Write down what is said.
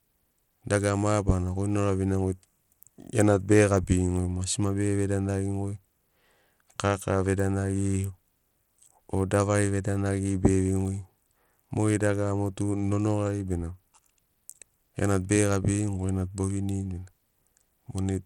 dagara mabarana ḡoi na uravinianiḡoi ḡia na tu beḡe-ḡabiriniḡoi mo asi ma beḡe- vedanaḡiniḡoi. Kara kara vedanaḡiri o davari vedanaḡiri beḡe- veiniḡoi moḡeri dagara mo tu nonoḡari bena ḡia na tu beḡe-ḡabirini ḡoina tu bovinirini monai